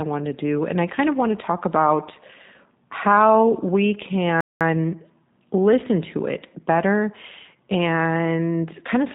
want to do. And I kind of want to talk about how we can listen to it better and kind of some